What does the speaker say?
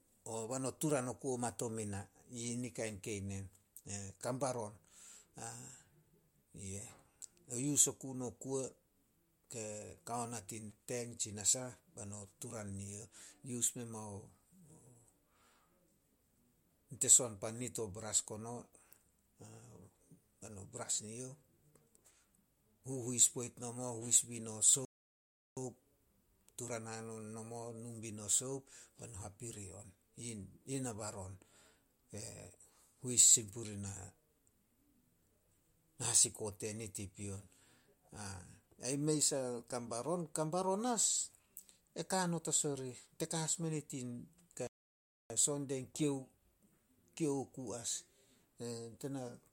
Bai no turan oku ma to mina. Yini kain kei nen. Kan baron. No yus oku no kuo ke kao na tin teng tsi nasah bai no turan neyouh. Yus memao, nit e son pan nit o bras, kono. Bai no bras neyouh, huhuis poit nomo, huis bi no soup, turan hanon nomo numbi no soup bai no hapiri on. Yin- yina baron huis sin puri na- na hasiko tenit i pion. Ai mei sai ah kan baron. kan baron as, e kao not as orih. Te ka as menit in kai son dianit in kiou, Kiou oku as. Te na